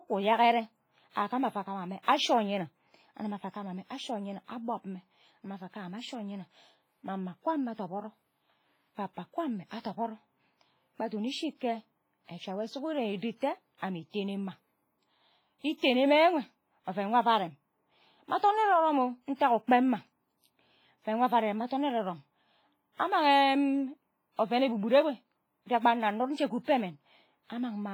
ukuye kere anuk mbe mme ava gime ashi onyina agima ava gima mme ashi onyina akpob mme agima ava gima ashi onyine mama kuaman adiboro papa kuamun adiboro kpa daduk ishi ke efia nwo sughuren ido te amme itene mma itene mme ewe oven nwo aka arem mme athon ererom ntak ukpem mma oven nwo ava rem mme athon ererom ammang oven ebubu enwe mbiakpan nna nud ewe ke upe mmen amang mme